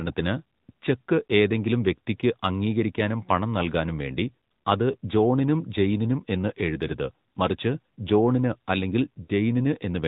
check ഏതെങ്കിലും വ്യക്തിക്ക് അംഗീകരിക്കാനും പണം നൽകാനും വേണ്ടി, അത് ജോണിനും ജെയ്നിനും എന്ന് എഴുതരുത്, മറിച്ച് ജോണിന് അല്ലെങ്കിൽ ജെയ്നിന് എന്ന്